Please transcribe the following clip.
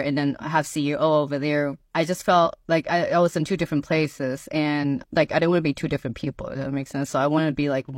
and then have CEO over there. I just felt like I, I was in two different places and like I didn't want to be two different people. that makes sense. So I wanted to be like